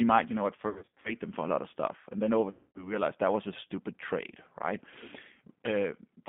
might, you know, at first trade them for a lot of stuff, and then over realize that was a stupid trade, right? Uh,